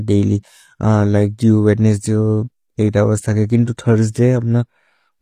daily like दुए Wednesday आथ् hours थके किन्तु थुर्स्दय् अबुन